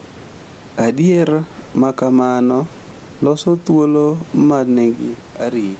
Adier ma kamano loso thuolo ma nigi arita